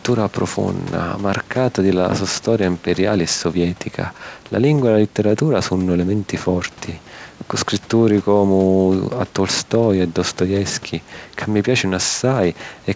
cultura profunna, marcata di la so storia imperiali e soviètica. La lingua e la litteratura sunnu elementi forti, cu scritturi comu a Tolstoj e Dostoevskij ca mi piàcinu assai e